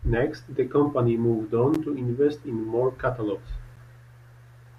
Next, the company moved on to invest in more catalogs.